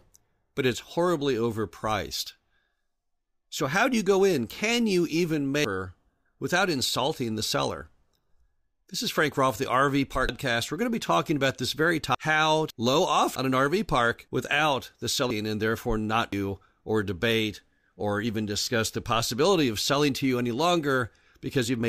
but it's horribly overpriced. So how do you go in? Can you even make offer without insulting the seller? This is Frank Rolfe, the RV Park Podcast. We're going to be talking about this very topic, how to low offers an RV park without the seller and therefore not you or debate or even discuss the possibility of selling to you any longer because you've made